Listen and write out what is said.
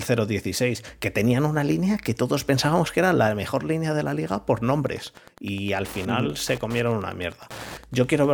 0-16, que tenían una línea que todos pensábamos que era la mejor línea de la liga por nombres y al final se comieron una mierda yo quiero